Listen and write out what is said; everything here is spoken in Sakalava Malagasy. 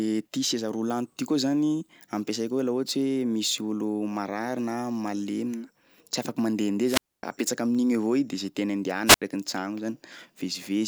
De ty seza roulante ty koa zany, ampiasay koa laha ohatsy hoe misy olo marary na malemy tsy afaky mandehandeha apetsaka amin'igny avao i de zay tiany andehana eraky ny tragno igny zany, mivezivezyy